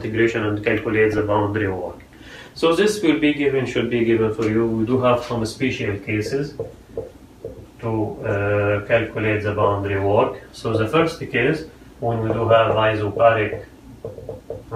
integration and calculate the boundary work. So this will be given, should be given for you. We do have some special cases to uh, calculate the boundary work. So the first case, when we do have isobaric